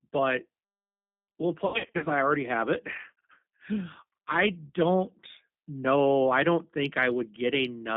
but we'll play it because I already have it. I don't know. I don't think I would get another